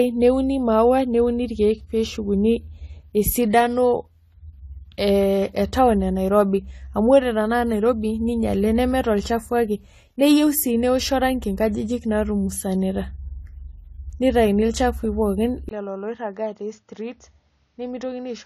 neuni maua neuni ilkeek peeshukuni esidano ee etaun e Nairobi. Amu ore tenaa nairobi ninyale neme tolchafu ake. Neyou sii neoshi orangi nkajijik naatumusanita neitaini ilchafui pookin lelo loirragaa te streets nemeitokini aisho